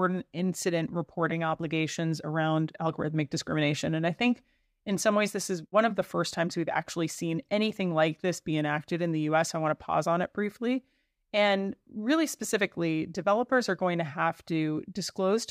incident reporting obligations around algorithmic discrimination. And I think in some ways, this is one of the first times we've actually seen anything like this be enacted in the US. I want to pause on it briefly. And really specifically, developers are going to have to disclose